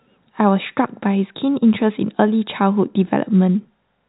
I was struck by his keen interest in early childhood development